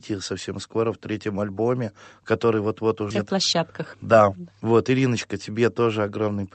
совсем скоро в третьем альбоме, который вот-вот уже всех площадках. Да. Вот, Ириночка, тебе тоже огромный